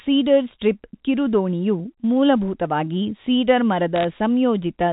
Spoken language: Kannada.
ಸೀಡರ್ ಸ್ಟ್ರಿಪ್ ಕಿರುದೋಣಿಯು ಮೂಲಭೂತವಾಗಿ ಸೀಡರ್ ಮರದ ಸಂಯೋಜಿತ